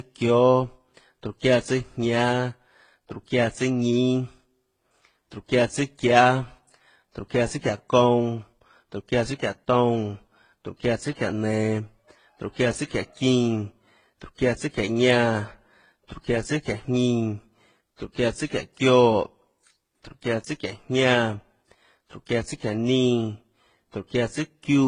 çióâ, tróhå çiáã tsùâ jñánâ. tróhå çiáã tsùâ ñínâ, tróhå çiáã tsùâ çiáâ, tróhå çiáã tsùâ çiáhå kounã. tróhå çiáã tsùâ çiáhå toúnâ, tróhå çiáã tsùâ çiáhå nenå, tróhå çiáã tsùâ çiáhå çínã, tróhå çiáã tsùâ çiáhå ñánã, tróhå çiáã tsùâ çiáhå jñínã. tróhå çiáã tsùâ çiáhå çióâ. tróhå çiáã tsùâ çiáhå jñánã, tróhå çiáã tsùâ çiáhå ñínâ, tróhå çiáã tsùâ